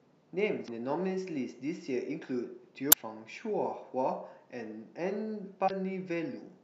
Names in The nominees' list This Year include Teo fan Shao Hua and N Palanivelu